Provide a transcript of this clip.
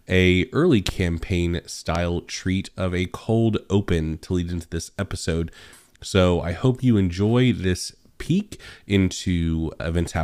a early campaign style treat of a cold open to lead into this episode. So I hope you enjoy this peek into events